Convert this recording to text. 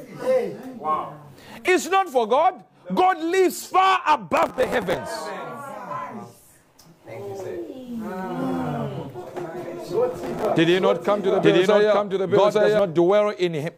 It's not for God. God lives far above the heavens. Thank you, did he not come to the people and say, yeah, God does not dwell in